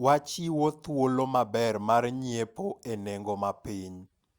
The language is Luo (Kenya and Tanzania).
wachiwo thuolo maber mar nyiepo e nengo mapiny